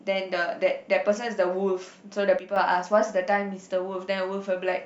then the that that person is the wolf so the people will ask what's the time mister wolf then the wolf will be like